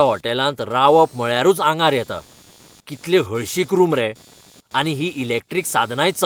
हॉटेलांत रावप म्हळ्यारूच आंगार येता, कितलें हळशीक रूम रे, आनी हीं इलॅक्ट्रिक साधनांय